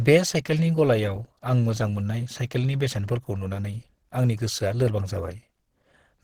बे साइकेलनि गलायाव आं मोजां मोन्नाय साइकेलनि बेसेनफोरखौ नुनानै आंनि गोसोआ लोरबां जाबाय।